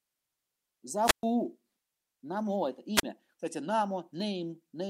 Зову. Намо – это имя. Кстати, намо, name,